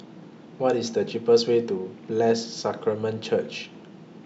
What IS The cheapest Way to Blessed Sacrament Church